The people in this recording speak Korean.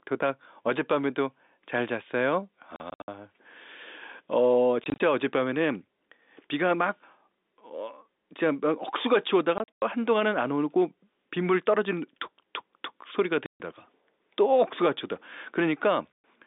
어젯밤에도 잘 잤어요? 아. 어, 진짜 어젯밤에는 비가 막 어, 진짜 막 억수같이 오다가 또 한동안은 안 오고 빗물 떨어지는 툭툭툭 소리가 들리다가 또 억수가 쳐다. 그러니까